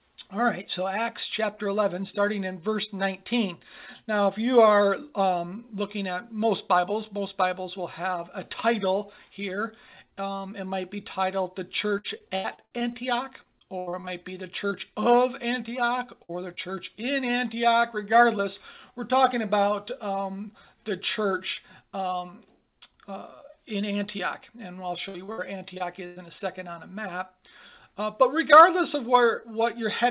All right, so Acts chapter 11, starting in verse 19. Now, if you are um, looking at most Bibles, most Bibles will have a title here. Um, it might be titled The Church at Antioch, or it might be The Church of Antioch, or The Church in Antioch. Regardless, we're talking about um, the church. Um, uh, in Antioch, and I'll show you where Antioch is in a second on a map. Uh, but regardless of where, what your heading